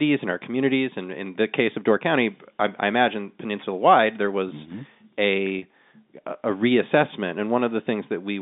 and our communities. And in the case of Door County, I, I imagine peninsula wide, there was mm-hmm. a, a reassessment. And one of the things that we